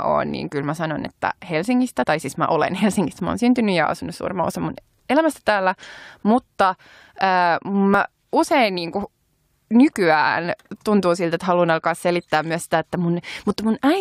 oon, niin kyllä mä sanon, että Helsingistä, tai siis mä olen Helsingistä, mä oon syntynyt ja asunut suurimman osa mun elämästä täällä, mutta äh, mä usein niin kuin nykyään tuntuu siltä, että haluan alkaa selittää myös sitä, että mun, mutta mun